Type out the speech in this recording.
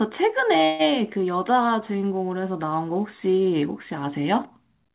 최근에 그 여자 주인공으로 해서 나온 거 혹시, 혹시 아세요?